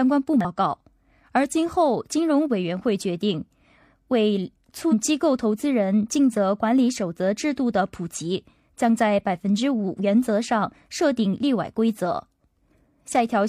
关部报告。而今后，金融委员会决定，为促机构投资人尽责管理守则制度的普及，将在百分之五原则上设定例外规则。下一条